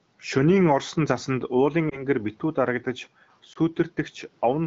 Шөнийн орсон цасанд уулын энгэр битүү дарагдаж, сүүдэртэх ч овон